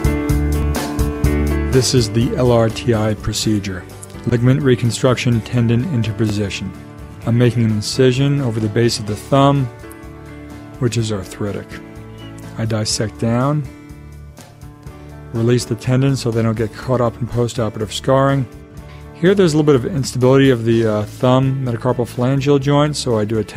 This is the LRTI procedure, ligament reconstruction tendon interposition. I'm making an incision over the base of the thumb, which is arthritic. I dissect down, release the tendon so they don't get caught up in postoperative scarring. Here there's a little bit of instability of the uh, thumb metacarpal phalangeal joint, so I do a